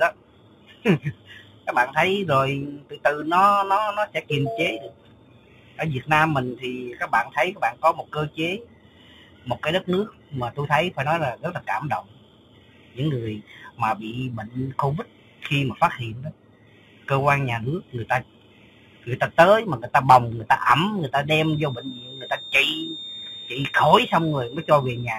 đó các bạn thấy rồi từ từ nó nó nó sẽ kiềm chế được ở Việt Nam mình thì các bạn thấy các bạn có một cơ chế một cái đất nước mà tôi thấy phải nói là rất là cảm động những người mà bị bệnh covid khi mà phát hiện đó cơ quan nhà nước người ta người ta tới mà người ta bồng người ta ẩm người ta đem vô bệnh viện người ta trị trị khỏi xong người mới cho về nhà